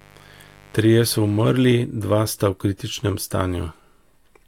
Trije so umrli, dva sta v kritičnem stanju.